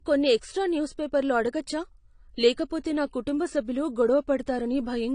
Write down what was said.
కొన్ని extra news పేపర్లు అడగొచ్చా? లేకపోతే నా కుటుంబ సభ్యులు గొడవపడతారని భయంగా